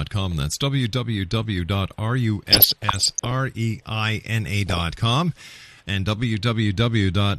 That's www.russreina.com and